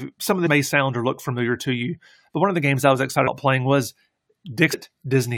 some of may sound or look familiar to you, but one of the games I was excited about playing was Dixit Disney